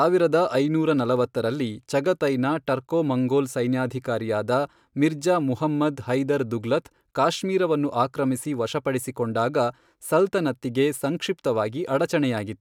ಸಾವಿರದ ಐನೂರ ನಲವತ್ತರಲ್ಲಿ, ಚಗತೈನ ಟರ್ಕೊ ಮಂಗೋಲ್ ಸೈನ್ಯಾಧಿಕಾರಿಯಾದ ಮಿರ್ಜಾ ಮುಹಮ್ಮದ್ ಹೈದರ್ ದುಗ್ಲತ್, ಕಾಶ್ಮೀರವನ್ನು ಆಕ್ರಮಿಸಿ ವಶಪಡಿಸಿಕೊಂಡಾಗ ಸಲ್ತನತ್ತಿಗೆ ಸಂಕ್ಷಿಪ್ತವಾಗಿ ಅಡಚಣೆಯಾಗಿತ್ತು.